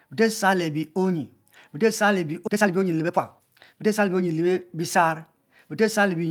befeb besisar lebe onyi befeb besisar le besisar le onyi befeb besisar le onyi le bisar, befeb besisar le